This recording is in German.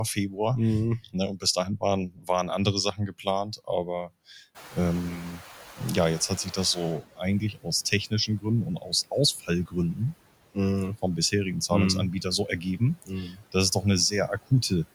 Februar. Mhm. Ne, und bis dahin waren, waren andere Sachen geplant, aber ähm, ja, jetzt hat sich das so eigentlich aus technischen Gründen und aus Ausfallgründen mm. vom bisherigen Zahlungsanbieter mm. so ergeben, mm. dass es doch eine sehr akute